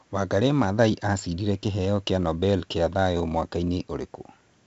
Wangari Maathai aacindire Kĩheo kĩa Nobel kĩa Thayũ mwaka-inĩ ũrĩkũ?